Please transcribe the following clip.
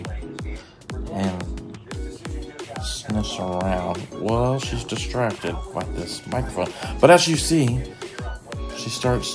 and sniffs around. Well, she's distracted by this microphone. But as you see, she starts